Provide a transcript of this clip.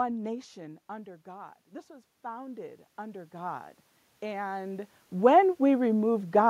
one nation under God. This was founded under God. And when we remove